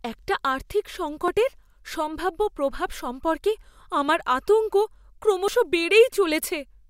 একটা আর্থিক সঙ্কটের সম্ভাব্য প্রভাব সম্পর্কে আমার আতঙ্ক ক্রমশ বেড়েই চলেছে।